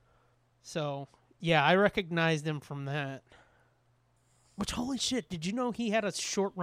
So, yeah, I recognized him from that. Which holy shit, did you know he had a short